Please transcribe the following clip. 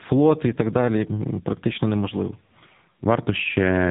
флот і так далі, практично неможливо. Варто ще